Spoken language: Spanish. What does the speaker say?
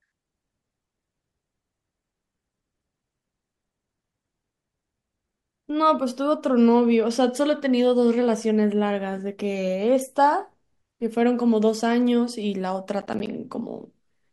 No, pues tuve otro novio, o sea, solo he tenido dos relaciones largas, de que esta, que fueron como dos años, y la otra también como